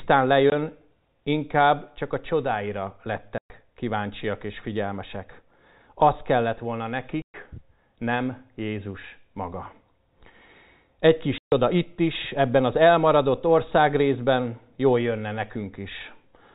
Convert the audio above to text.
tisztán lejön, inkább csak a csodáira lettek kíváncsiak és figyelmesek. Az kellett volna nekik, nem Jézus maga. Egy kis csoda itt is, ebben az elmaradott országrészben jól jönne nekünk is.